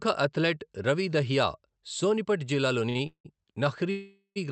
athlete Ravi Dahiya Sonipat జిల్లాలోని నహ్రీ